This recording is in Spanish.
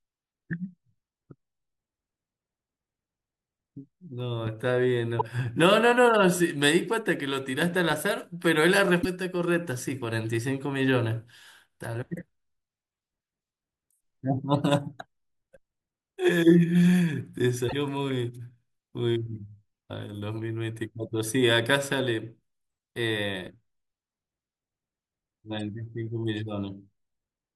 No, está bien. No, no, no, no, no, sí, me di cuenta que lo tiraste al azar, pero es la respuesta correcta, sí, 45 millones. Tal vez. Te salió muy, muy bien. A ver, 2024. Sí, acá sale eh, 45 millones.